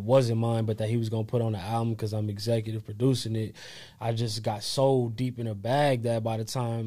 wasn't mine, but that he was gonna put on the album because I'm executive producing it. I just got so deep in a bag that by the time